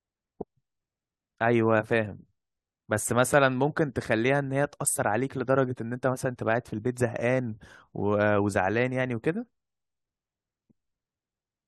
ايوه فاهم بس مثلا ممكن تخليها ان هي تأثر عليك لدرجة ان انت مثلا تبقى قاعد في البيت زهقان و- وزعلان يعني وكده